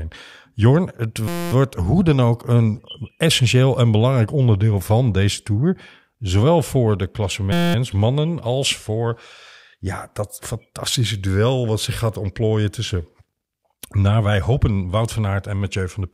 Jorn, het wordt hoe dan ook een essentieel en belangrijk onderdeel van deze Tour. Zowel voor de klassementsmannen als voor ja, dat fantastische duel wat zich gaat ontplooien tussen, naar wij hopen, Wout van Aert en Mathieu van der